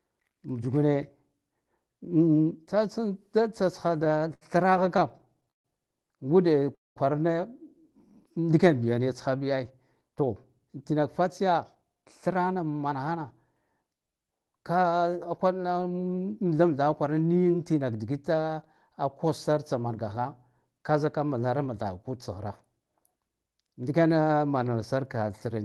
ntsugune da tsatsgha da thrahakam ngude kwarane ndikenbiya tskha bi ai to tinak fatsiya thranam manaha hana ka ngtha ngthaha kwarane nitsa inak digita a course sar tsamangaha ka zika mtharamthahad tsghrah ndikyane managar ka threna